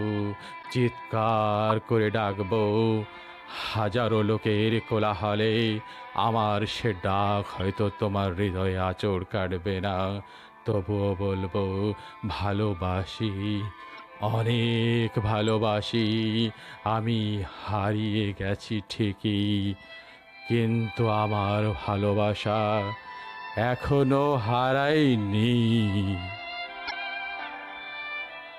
চিৎকার করে ডাকবো হাজারো লোকের কোলাহলে আমার সে ডাক হয়তো তোমার হৃদয়ে আচর কাটবে না তবুও বলবো ভালোবাসি অনেক ভালোবাসি আমি হারিয়ে গেছি ঠিকই কিন্তু আমার ভালোবাসা এখনো হারাইনি